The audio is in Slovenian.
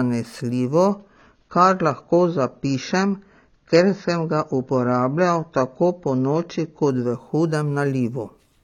zanesljivo, kar lahko zapišem, ker sem ga uporabljal tako ponoči kot v hudem nalivu.